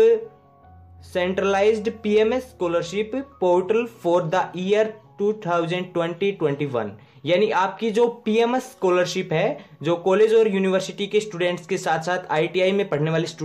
centralized PMS scholarship portal for the year 2020-21 यानी आपकी जो पी एम एस स्कॉलरशिप है जो कॉलेज और यूनिवर्सिटी के स्टूडेंट्स के साथ साथ आईटीआई में पढ़ने वाले